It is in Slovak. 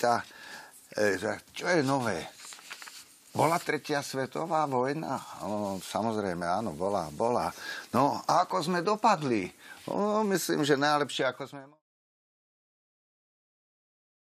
e, čo je nové? Bola tretia svetová vojna? No, samozrejme, áno, bola, bola. No, a ako sme dopadli? No, myslím, že najlepšie, ako sme mohli. Fú, to je super, tak to treba